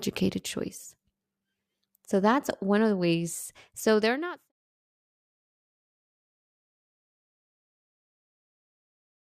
educated choice. So that's one of the ways. So they're not setting us up to win, but we think it's normal because it's where we are. We're surrounded by it. But if